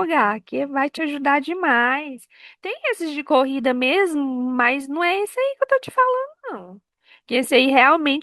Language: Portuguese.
jogar, que vai te ajudar demais. Tem esses de corrida mesmo, mas não é esse aí que eu tô te falando, não. Que esse aí realmente